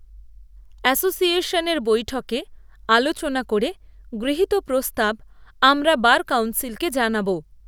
অ্যাসোসিয়েশনের বৈঠকে, আলোচনা করে গৃহীত প্রস্তাব, আমরা বার কাউন্সিলকে জানাব